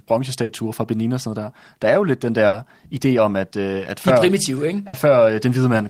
bronzestatuer fra Benin og sådan noget der, der er jo lidt den der idé om, at, øh, at før, primitiv, ikke? At før øh, den hvide mand